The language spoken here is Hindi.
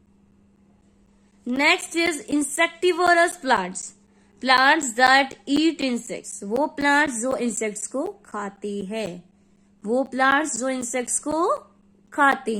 next is insectivorous plants plants that eat insects वो प्लांट्स जो इंसेक्ट्स को खाते हैं वो प्लांट्स जो इंसेक्ट्स को खाते